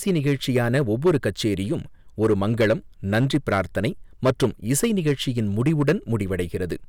நிகழ்ச்சியான ஒவ்வொரு கச்சேரியும், ஒரு மங்களம், நன்றி பிரார்த்தனை மற்றும் இசை நிகழ்ச்சியின் முடிவுடன் முடிவடைகிறது.